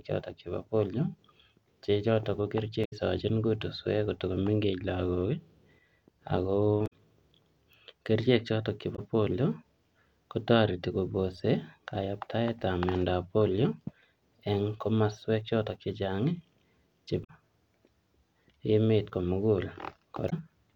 choton chebo Polio, che choton ko kerichek chegisochin kutuswek kotagomeng'ech lagok ii ako kerichek choton chebo Polio kotoreti kobose koyaktaet ab miondab Polio en komoswek choton chechang' chebo emet komugul, kora